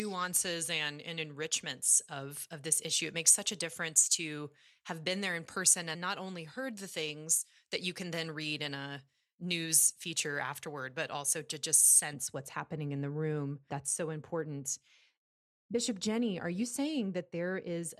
nuances and, and enrichments of, of this issue. It makes such a difference to have been there in person and not only heard the things that you can then read in a news feature afterward, but also to just sense what's happening in the room. That's so important. Bishop Jenny, are you saying that there is